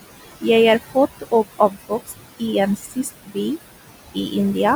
Jeg er født og oppvokst i en by i India.